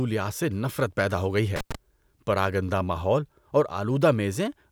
سہولیات سے نفرت پیدا ہو گئی ہے – پراگندہ ماحول اور آلودہ میزیں